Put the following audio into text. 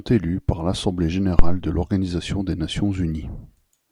élus par l'Assemblée générale de l'Organisation des Nations-Unies.